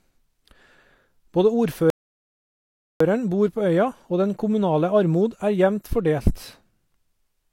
Både ordføreren varaordføreren bor på øya , og den kommunale armod er jevnt fordelt.